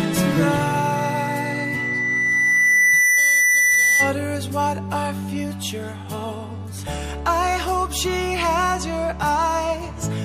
wonders what our future holds I hope she has your eyes